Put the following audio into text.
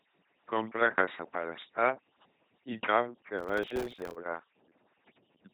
Compra casa per a estar i camp que veges llaurar.